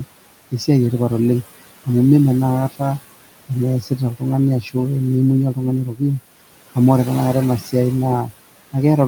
esiai etipat oleng. mimeneaa aikata eneesita oltungani ashu eneimunyie eropiyia. amu ore tenakata ena siai, naa keeta